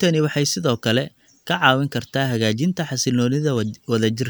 waxay sidoo kale kaa caawin kartaa hagaajinta xasilloonida wadajirka.